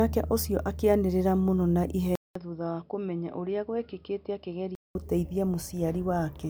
Mwanake ũcio akĩanĩrĩra mũno na ihenya thutha wa kũmenya ũrĩa gwekĩkĩte akĩgeragia gũteithia mũciari wake.